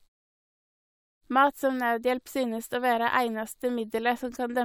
Mat som naudhjelp synest å vera einaste middelet som kan